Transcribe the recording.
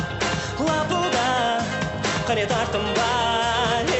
лапылда қане тартынба